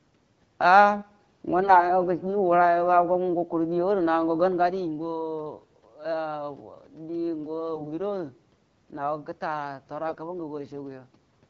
a’a ngo nayo lugu wurayo au gamu kuru diyodu nago gau gai ngo a di ngo yudodə nago gətal tono kabo ngagushu go ashamnya